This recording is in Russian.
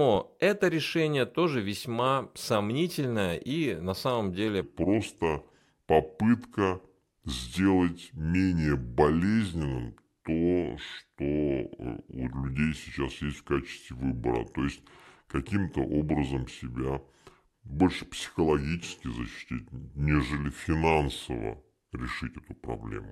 это решение тоже весьма сомнительное и на самом деле просто попытка сделать менее болезненным то, что э, у людей сейчас есть в качестве выбора. То есть каким-то образом себя больше психологически защитить, нежели финансово решить эту проблему.